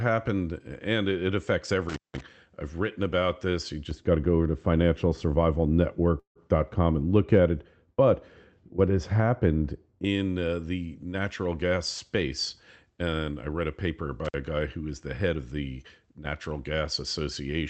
happened, and it, it affects everything I've written about this. You just got to go over to financialsurvivalnetwork.com and look at it. But what has happened in uh, the natural gas space, and I read a paper by a guy who is the head of the Natural Gas Association